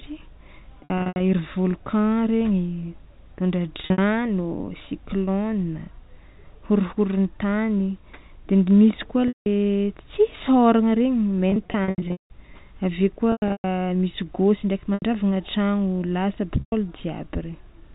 ery volcan regny, tondradrano, cyclone, horohorontany de misy koa ts- tsisy hôragna regny maintany zaigny, avy eo koa misy gôsy ndraiky mandravagna tragno lasa aby tôly jiaby regny.